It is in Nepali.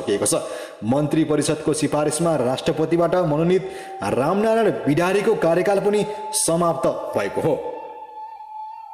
सकिएको छ मन्त्री परिषदको सिफारिसमा राष्ट्रपतिबाट मनोनित रामनारायण बिडारीको कार्यकाल पनि समाप्त भएको हो